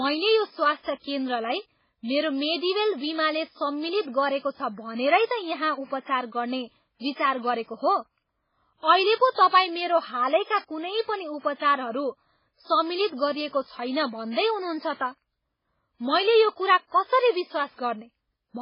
मैले यो स्वास्थ केन्द्रलाई मेरो मेडिवेल बिमाले सम्मिलित गरेको छ भनेरै त यहाँ उपचार गर्ने विचार गरेको हो। अहिले पो तपाईँ मेरो हालैका कुनै पनि उपचारहरू सम्मिलित गरिएको छैन भन्दै हुनुहुन्छ त! मैले यो कुरा कसरी विश्वास गर्ने,